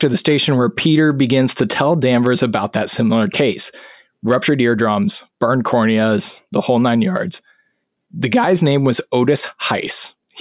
to the station where Peter begins to tell Danvers about that similar case ruptured eardrums, burned corneas, the whole nine yards. The guy's name was Otis Heiss. He